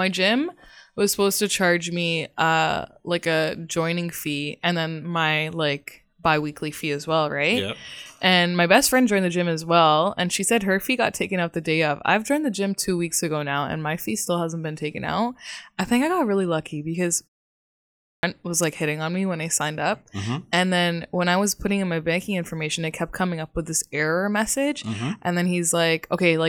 my gym was supposed to charge me uh like a joining fee and then my like biweekly fee as well, right? Yep. And my best friend joined the gym as well, and she said her fee got taken out the day of. I've joined the gym two weeks ago now, and my fee still hasn't been taken out. I think I got really lucky because front was like hitting on me when I signed up. Mm-hmm. And then when I was putting in my banking information, it kept coming up with this error message. Mm-hmm. And then he's like, okay, like